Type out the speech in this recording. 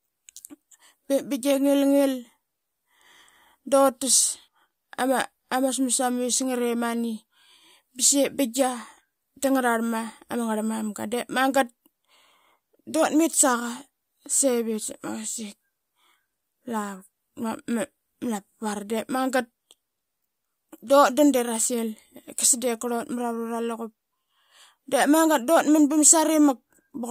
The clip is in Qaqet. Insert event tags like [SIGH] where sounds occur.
ba ip binga ngilngil, tutas ama smas ama visngat i mani bsaqep bingia da ngrar ama ngrl mamga. Ip de magat saqa sevit sap ma usik lama qa [HESITATION] de magat dut dan drasil i qasa diip qurlut mra vrura luqup, de magat dut man ba sarimak ba